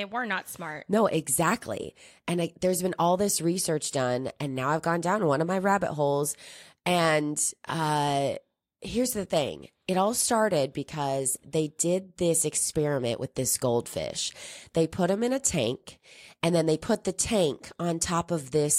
were not smart. No, exactly. And I, there's been all this research done, and now I've gone down one of my rabbit holes. And uh, here's the thing it all started because they did this experiment with this goldfish. They put them in a tank, and then they put the tank on top of this